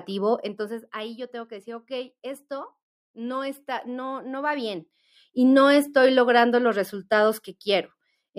negativo, entonces ahí yo tengo que decir, ok, esto no está, no, no va bien y no estoy logrando los resultados que quiero.